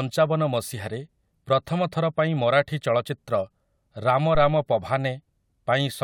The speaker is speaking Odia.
ମସିହାରେ ପ୍ରଥମ ଥର ପାଇଁ ମରାଠୀ ଚଳଚ୍ଚିତ୍ର 'ରାମ ରାମ ପଭାନେ' ପାଇଁ